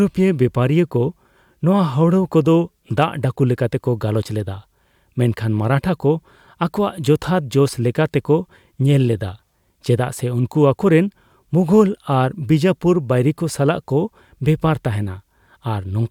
ᱤᱭᱩᱨᱳᱯᱤᱭᱳ ᱵᱮᱯᱟᱨᱤᱭᱟᱹ ᱠᱚ ᱱᱚᱣᱟ ᱦᱟᱣᱲᱟᱣ ᱠᱚᱫᱚ ᱫᱟᱜ ᱰᱟᱹᱠᱩ ᱞᱮᱠᱟᱛᱮᱠᱚ ᱜᱟᱞᱚᱪ ᱞᱮᱫᱟ, ᱢᱮᱱᱠᱷᱟᱱ ᱢᱟᱨᱟᱴᱷᱟ ᱠᱚ ᱟᱠᱚᱣᱟᱜ ᱡᱚᱛᱷᱟᱛ ᱡᱚᱥ ᱞᱮᱠᱟ ᱛᱮᱠᱚ ᱧᱮᱞ ᱞᱮᱫᱟ ᱪᱮᱫᱟᱜ ᱥᱮ ᱩᱱᱠᱩ ᱟᱠᱚᱨᱮᱱ ᱢᱩᱜᱷᱚᱞ ᱟᱨ ᱵᱤᱡᱟᱯᱩᱨ ᱵᱟᱹᱭᱨᱤ ᱠᱚ ᱥᱟᱞᱟᱜ ᱠᱚ ᱵᱮᱯᱟᱨ ᱛᱟᱦᱮᱱᱟ ᱟᱨ ᱱᱚᱝᱠᱟ